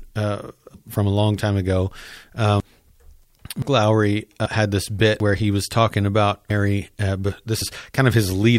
uh, from a long time ago. Um, Mark Lowry uh, had this bit where he was talking about Mary. this is kind of his lead